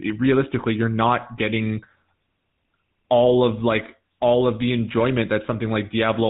realistically you're not getting all of like all of the enjoyment that something like Diablo